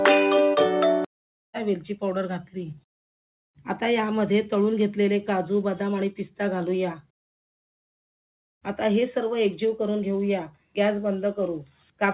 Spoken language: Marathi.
वेलची पावडर घातली आता यामध्ये तळून घेतलेले काजू बदाम आणि पिस्ता घालूया आता हे सर्व एकजीव करून घेऊया गॅस बंद करू